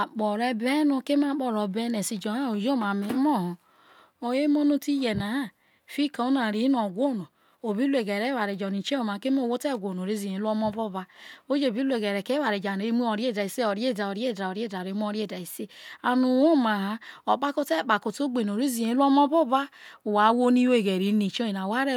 akpo re be no keme akpo ro̱ be no na esejoho o ye omamo omo ho hayo a ri no o̱ who no a bi se o̱reda oreda ho ese and o womaha okpako tekpa tegbe no o re zihe rue omo boba wa ahwo no a who oghere ini tho̱ yena wha ro̱